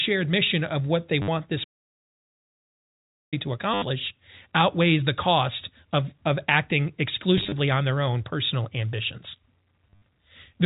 shared mission of what they want this to accomplish outweighs the cost of, of acting exclusively on their own personal ambitions. The